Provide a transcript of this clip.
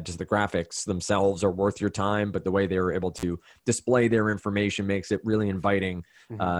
just the graphics themselves are worth your time, but the way they were able to display their information makes it really inviting uh,